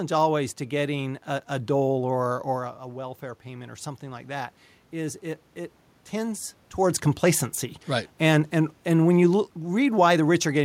always to getting a, a dole or, or a welfare payment or something like that is it, it tends towards complacency. Right. And and and when you look, read why the rich are getting